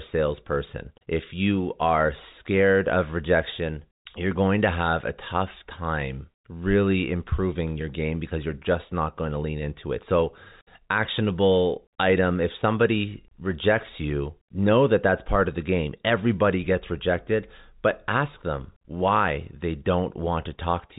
salesperson. If you are scared of rejection, you're going to have a tough time really improving your game because you're just not going to lean into it. So, actionable item if somebody rejects you, know that that's part of the game. Everybody gets rejected but ask them why they don't want to talk to